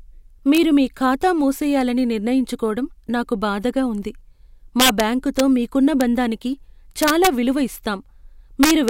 మీరు మీ ఖాతా మూసెయ్యాలని నిర్ణయించుకోవటం నాకు బాధగా ఉంది. మా బ్యాంకుతో మీకున్న బంధానికి చాలా విలువ ఇస్తాం, మీరు